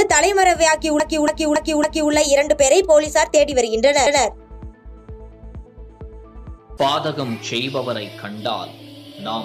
செய்யப்பட்டு உள்ள இரண்டு பேரை போலீசார் தேடி வருகின்றனர் பாதகம் செய்பவரை கண்டால் நாம்